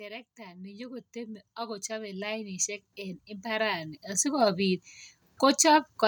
terekta nenyon kochabet lainishek en imbaret niton sikobit kochab